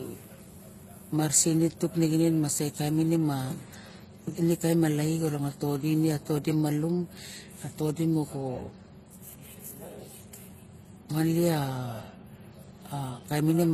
marasin ine puk ningineh kain todi ine atodi malum a todi moxo